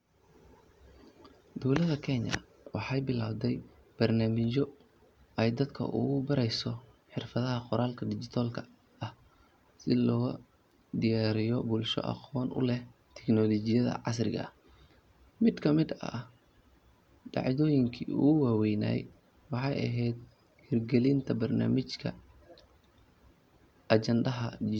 Dowlada kenya waxay bilabte barnamijyo aay dadka ogu bareyso xirfadaha qoralka digitolka ah sii logadiyariyo bulsho aqon uleh teknolojiyada casriga eh mid kamid ah, dacdoyinka ogu waweynay waxay ehed hirgalinta baramijka ajendaha